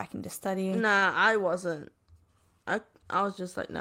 back into studying." Nah, I wasn't. I I was just like,